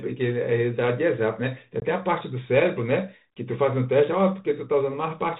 é, que ele é da área de exato, né? Tem até a parte do cérebro, né? Que tu faz um teste, ó, porque tu tá usando mais parte